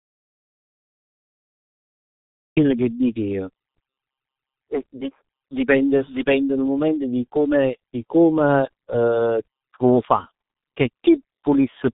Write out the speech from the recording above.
chell che dico ij è di- dipende dipende dò mument di come di come vuò fa, che ti vuliss